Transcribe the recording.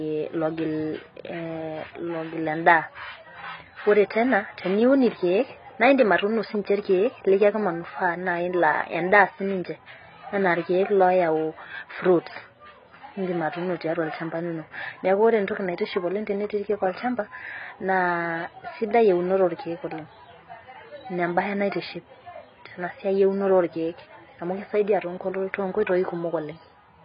logil endaa ,ore tene ,teniun naa indim atuuno irkeek laa ekiyaki naaji manufaa laa endaa siininche anaa irkeek loyau fruits nindim atuuno tolchampa lino. Neeku ore entoki naitiship oleng tenetii irkeek olchampa naa sidai eunore orkeek oleng. Ina embae naitiship tenasiai eunore orkeek amu ekisaidia toonkoitoi kumok oleng.